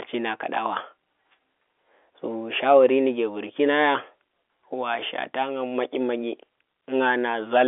nang ka ɗa wa so shawari ndike vurki nang ya, wa shwata nga madyi madyi nga na zalale